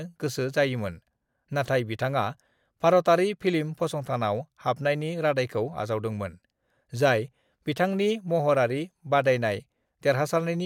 गोसो जायोमोन, नाथाय बिथाङा भारतारि फिल्म फसंथानाव हाबनायनि रादायखौ आजावदोंमोन, जाय बिथांनि महरारि बादायनाय देरहासारनायनि